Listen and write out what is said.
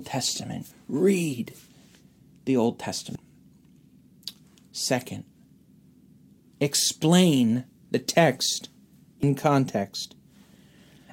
Testament, read the Old Testament. Second, explain the text in context.